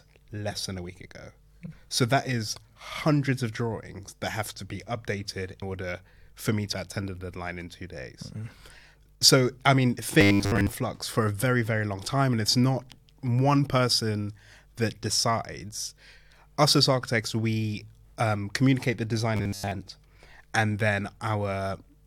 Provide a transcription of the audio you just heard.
less than a week ago. So that is hundreds of drawings that have to be updated order for me to that tender deadline in two days. Mm so I mean, things are in flux for a very, very long time, and it's not one person that decides. Us as architects, we um, communicate the design intent, and then our